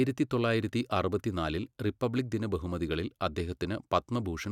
ആയിരത്തി തൊള്ളായിരത്തി അറുപത്തിനാലിൽ റിപ്പബ്ലിക് ദിന ബഹുമതികളിൽ അദ്ദേഹത്തിന് പത്മഭൂഷൺ